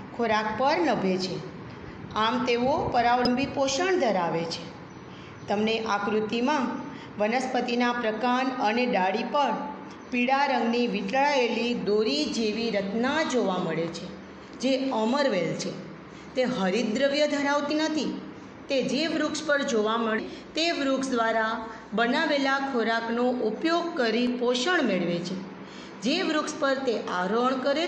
ખોરાક પર નભે છે આમ તેઓ પરાવલંબી પોષણ ધરાવે છે તમને આકૃતિમાં વનસ્પતિના પ્રકાંડ અને ડાળી પણ પીળા રંગની વીંટળાયેલી દોરી જેવી રચના જોવા મળે છે જે અમરવેલ છે તે હરિદ્રવ્ય ધરાવતી નથી તે જે વૃક્ષ પર જોવા મળે તે વૃક્ષ દ્વારા બનાવેલા ખોરાકનો ઉપયોગ કરી પોષણ મેળવે છે જે વૃક્ષ પર તે આરોહણ કરે